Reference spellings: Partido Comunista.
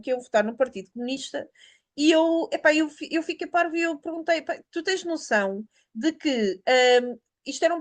que iam votar no Partido Comunista e eu, epá, eu, fi- eu fiquei parvo e eu perguntei, "Pá, tu tens noção de que hum, isto eram